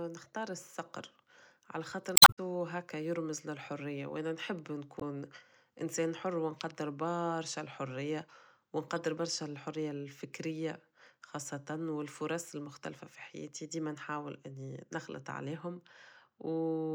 نختار الصقر على خاطر نحسو هكدا يرمز للحرية و انا نحب نكون انسان حر و نقدر برشا الحرية و نقدر برشا الحرية الفكرية خاصة انو الفرص المختلفة في حياتي ديما نحاول اني نخلت عليهم و